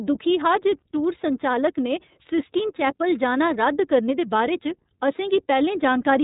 दुखी हा जे टूर संचालक ने सिस्टीन चैपल जाना रद्द करने दे बारे च असें गी पैह्लें जानकारी